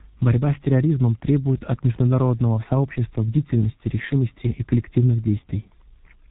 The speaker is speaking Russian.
Борьба с терроризмом требует от международного сообщества бдительности, решимости и коллективных действий.